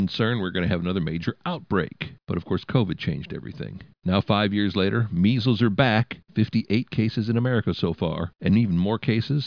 concern we we're going to have another major outbreak. But of course, COVID changed everything. Now, five years later, measles are back 58 cases in America so far, and even more cases